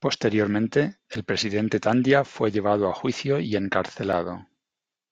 Posteriormente, el presidente Tandja fue llevado a juicio y encarcelado.